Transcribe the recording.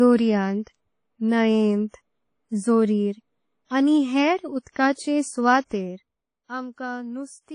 दोर्यांत न्हयेंत जोरिर आनी हेर उदकाचे सुवाते आम्हांक। नुस्तीं